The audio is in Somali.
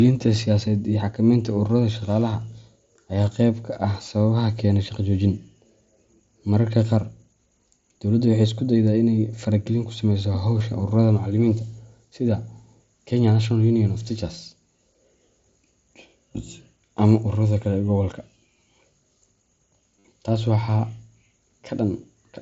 Faragelinta siyaasadeed iyo xakamaynta ururrada shaqaalaha ayaa qeyb ka ah sababaha keena shaqo joojin. Mararka qaar, dowladda waxay isku daydaa inay faragelin ku sameyso howsha ururrada macallimiinta, sida Kenya National Union of Teachers ama ururada kale ee gobolka. Taas waxaa ka